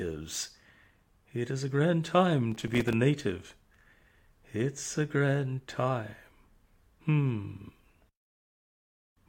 natives. It is a grand time to be the native. It's a grand time. Hmm.